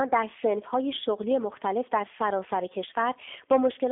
در سنف های شغلی مختلف در سراسر کشور با مشکلات